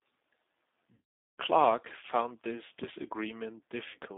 Clark found this disagreement difficult